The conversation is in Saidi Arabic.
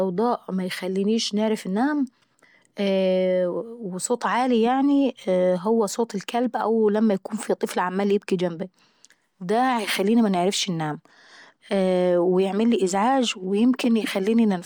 ضوضاء ميخلينيش نعرف اننام وصوط عالي يعني هو صوط الكلب او لما يكون في طفل عمال يبكي جنباي. دا بيخليني مش باعرف اننام، وبيعملي ازعاج ويمكن يخليني